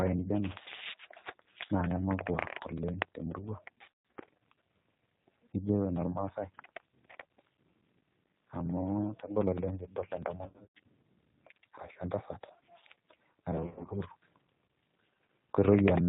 nijo ena na kemakwa oleng temurua ijo enormasai amu kegol oleng tenidol entomononi arashu entasat nareuta oltukutuk, neaku kemakwa